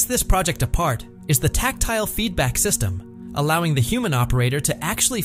this project apart is the tactile feedback system, allowing the human operator to actually